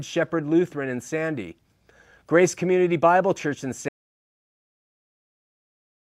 Shepherd Lutheran in Sandy, Grace Community Bible Church in Sandy,